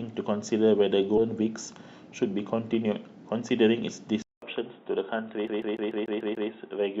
to consider whether Golden Weeks should be continued considering its disruptions to the country's regular economy